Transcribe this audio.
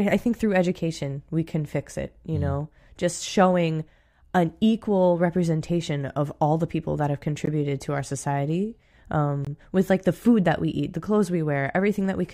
I think through education we can fix it. You hmm. know, just showing an equal representation of all the people that have contributed to our society. Um, with like the food that we eat, the clothes we wear, everything that we